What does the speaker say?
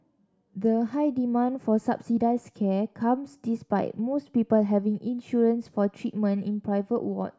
the high demand for subsidised care comes despite most people having insurance for treatment in private wards